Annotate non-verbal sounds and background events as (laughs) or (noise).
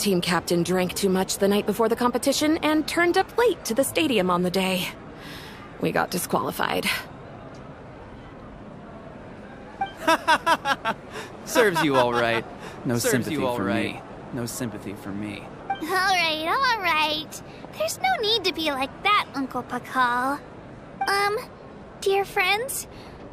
team captain drank too much the night before the competition and turned up late to the stadium on the day. We got disqualified. (laughs) Serves you all right. No sympathy for me. All right, all right. There's no need to be like that, Uncle Pakal. Um, dear friends,